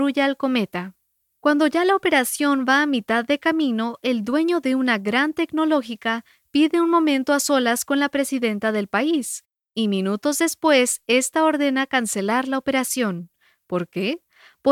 el cometa. Cuando ya la operación va a mitad de camino, el dueño de una gran tecnológica pide un momento a solas con la presidenta del país, y minutos después, esta ordena cancelar la operación. ¿Por qué?